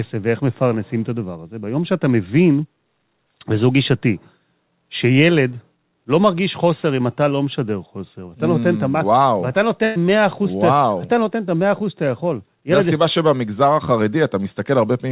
ואיך מפרנסים את הדבר הזה? ביום שאתה מבין, וזו גישתי, שילד לא מרגיש חוסר אם אתה לא משדר חוסר. אתה mm, נותן את המק... וואו. ואתה נותן 100 אחוז... וואו. אתה נותן את ה-100 אחוז שאתה יכול. זו הסיבה שבמגזר החרדי, אתה מסתכל, הרבה פעמים